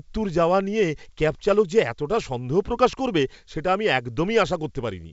আম্বাত্তুর যাওয়া নিয়ে ক্যাব চালক যে এতটা সন্দেহ প্রকাশ করবে সেটা আমি একদমই আশা করতে পারিনি।